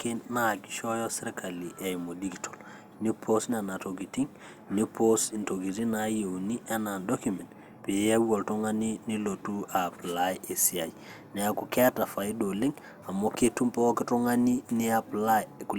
na kishooyo sirkali eimu digital nipos nena tokitin nipos intokitin naayieuni enaa in document piiyau oltung'ani nilotu ae apply esiai, neeku keeta faida oleng amu ketum pooki tung'ani ni apply